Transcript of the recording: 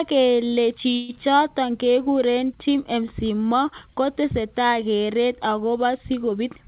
kele chichotok kekure Tim McCormack kotesetai keret akobo sikobit